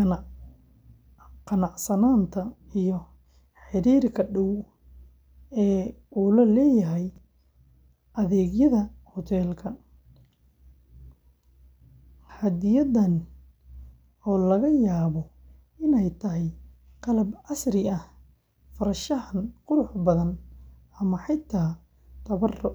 qanacsanaanta iyo xiriirka dhow ee uu la leeyahay adeegyada hudheelka. Hadyaddan, oo laga yaabo inay tahay qalab casri ah, farshaxan qurux badan, ama xitaa tabaruc